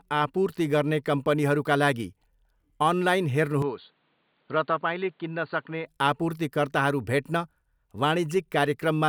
आपूर्ति गर्ने कम्पनीहरूका लागि अनलाइन हेर्नुहोस् र तपाईँले किन्न सक्ने आपूर्तिकर्ताहरू भेट्न वाणिज्यिक कार्यक्रममा